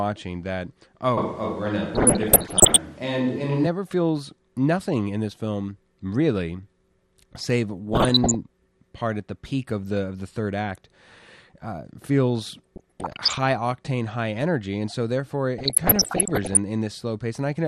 watching that oh oh we're in a we're in a different time, and and it never feels nothing in this film really, save one part at the peak of the of the third act, uh, feels high octane, high energy, and so therefore it kind of favors in, in this slow pace. And I can